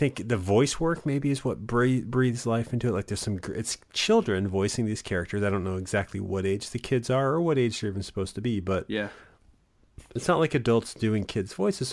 think the voice work maybe is what breathes life into it. Like there's some, it's children voicing these characters. I don't know exactly what age the kids are or what age they're even supposed to be, but yeah, it's not like adults doing kids' voices.